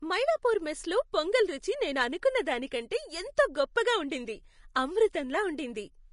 మైలాపూర్ మెస్లో పొంగల్ రుచి నేను అనుకున్నదాని కంటే ఎంతో గొప్పగా ఉండింది. అమృతంలా ఉండింది.